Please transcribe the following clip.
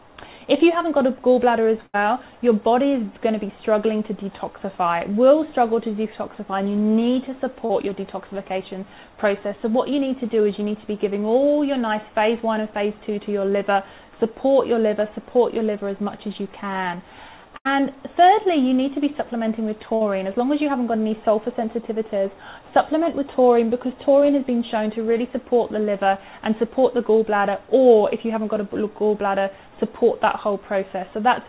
If you haven't got a gallbladder as well, your body is going to be struggling to detoxify. It will struggle to detoxify, and you need to support your detoxification process. So, what you need to do is you need to be giving all your nice phase one and phase two to your liver. Support your liver, support your liver as much as you can. And thirdly, you need to be supplementing with taurine. As long as you haven't got any sulfur sensitivities, supplement with taurine because taurine has been shown to really support the liver and support the gallbladder, or if you haven't got a gallbladder, support that whole process. So that's